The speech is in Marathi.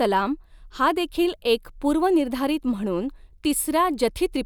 तलाम हा देखील एक पूर्वनिर्धारित म्हणून तिसरा जथी